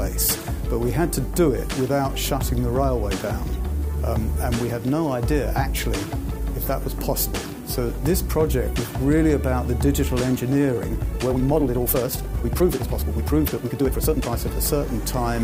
place. But we had to do it without shutting the railway down. Um, and we had no idea actually that was possible. So this project was really about the digital engineering where we modelled it all first, we proved it was possible, we proved that we could do it for a certain price at a certain time